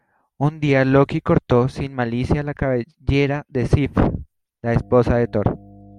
Un día Loki cortó sin malicia las cabelleras de Sif, la esposa de Thor.